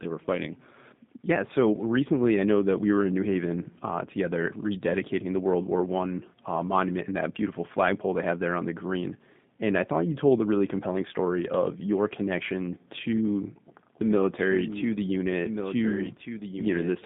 they were fighting. Yeah, so recently I know that we were in New Haven uh, together rededicating the World War One uh, monument and that beautiful flagpole they have there on the green. And I thought you told a really compelling story of your connection to the military, to the unit, to you know this